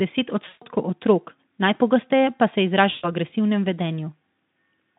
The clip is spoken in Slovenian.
deset odstotkov otrok, najpogosteje pa se izraža agresivnem vedenju.